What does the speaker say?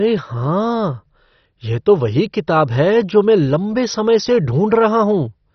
हाँ! यह तो वही किताब है जो मैं लंबे समय से ढूंढ रहा हूँ।